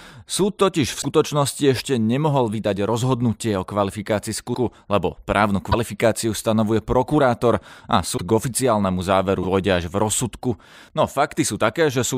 Súd totiž v skutočnosti ešte nemohol vydať rozhodnutie o kvalifikácii skutku, lebo právnu kvalifikáciu stanovuje prokurátor a súd k oficiálnemu záveru dôjde až v rozsudku. No fakty sú také, že súd